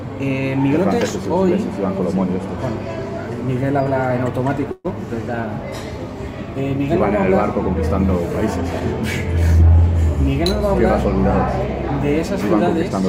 Eh, Miguelotes hoy... iban con los monios. Pues. Bueno, Miguel habla en automático, entonces eh, Miguel Van en el barco conquistando países. Miguel nos va a hablar de esas ciudades